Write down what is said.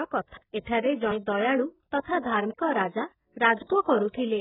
କଥା, ଏଠାରେ ଜଣେ ଦୟାଳୁ ତଥା ଧାର୍ମିକ ରାଜା ରାଜତ୍ୱ କରୁଥିଲେ ।